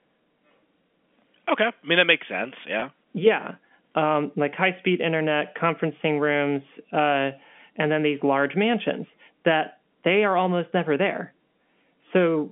Okay. I mean, that makes sense. Yeah. Yeah. Um, like high speed internet, conferencing rooms, uh, and then these large mansions that they are almost never there. So